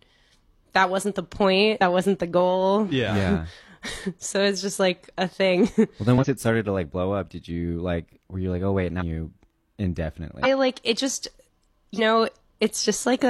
that wasn't the point, that wasn't the goal. Yeah. yeah. so it's just like a thing. well, then it started to like blow up, did you like, were you like, oh wait, continue indefinitely? I like, it just, know, it's just like